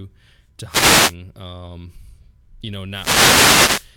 to hunting, um, you know, not really having –